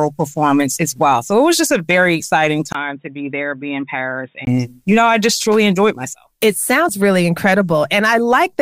performance as well. So it was just a very exciting time to be there, be in Paris. And, you know, I just truly enjoyed myself. It sounds really incredible. And I like